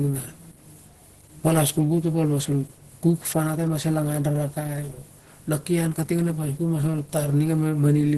na, palas kobot ol mas ol kuk ep fanat el mas angan rarakai na el an kating on ep sukul mas tar ning a mani lik